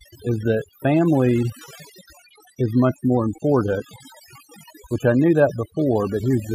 is that family is much more important, which I knew that before, but here's the